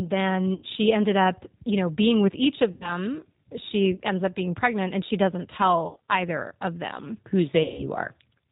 then she ended up you know being with each of them she ends up being pregnant and she doesn't tell either of them whose baby you are